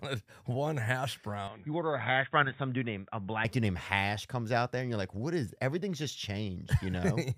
wanted one hash brown. You order a hash brown and some dude named a black dude named Hash comes out there and you're like, what is everything's just changed, you know?